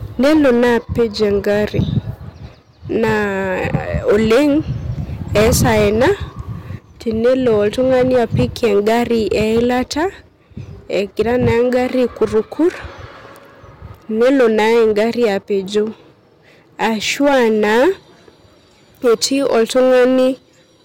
nelo naa apej engarri naa oleng eesa ena tenelo oltung'ani apik engarri eilata egira naa engarri aekurrukur nelo naa engarri apejo ashua naa etii oltung'ani